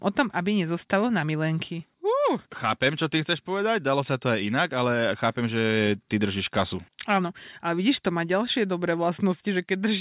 o tom, aby nezostalo na milenky. Uh. Chápem, čo ty chceš povedať, dalo sa to aj inak, ale chápem, že ty držíš kasu. Áno, a vidíš, to má ďalšie dobré vlastnosti, že keď držíš